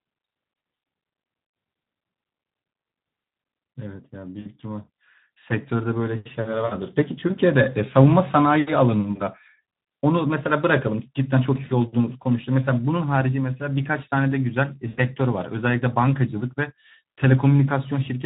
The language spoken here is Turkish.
Evet ya büyük ihtimal sektörde böyle şeyler vardır. Peki Türkiye'de e, savunma sanayi alanında Onu mesela bırakalım. Cidden çok iyi olduğunu konuştuk. Mesela bunun harici mesela birkaç tane de güzel e, sektör var. Özellikle bankacılık ve telekomünikasyon